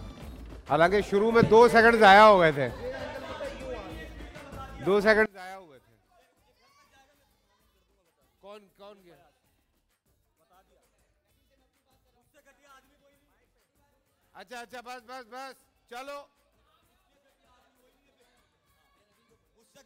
हालांकि शुरू में दो सेकंड ज़ाया हो गए थे दो सेकंड जाया हुए थे कौन कौन गया बता दिया अच्छा अच्छा बस बस बस चलो उससे